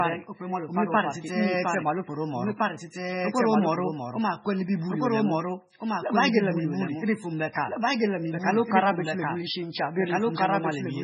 beren okper mual okpero ofaki nyi kparo, emili kparo ste ste ste, mual okper omorro, okpero omorro omakue le be buli olemo be gu lemo be buw wri fuom bekal bekal okara beri li furan ncha